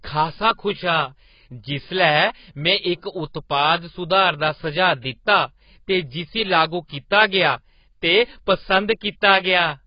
खासा खुश हा जिसलै में इक उत्पाद सुधार दा सुझाऽ दित्ता ते जिस्सी लागू कीता गेआ ते पसंद कीता गेआ।